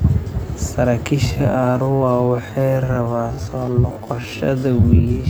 Saraakiisha Arua waxay rabaan soo noqoshada wiyisha